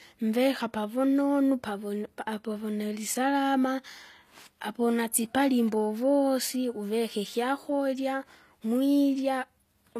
mveka panunonu pavun- apovunelisalama, aponasipali imbovosi uvika ikyakurya, mwirya,